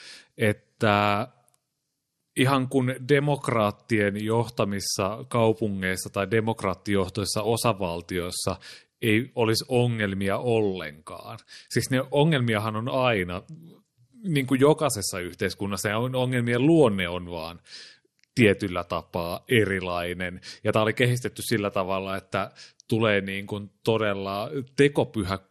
että ihan kun demokraattien johtamissa kaupungeissa tai demokraattijohtoissa osavaltioissa ei olisi ongelmia ollenkaan. Siis ne ongelmiahan on aina, niin kuin jokaisessa yhteiskunnassa, ja ongelmien luonne on vaan tietyllä tapaa erilainen. Ja tämä oli kehistetty sillä tavalla, että tulee niin kuin todella tekopyhä